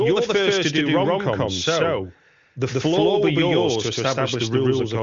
you're the first to do rom coms, so the floor will be yours to establish the rules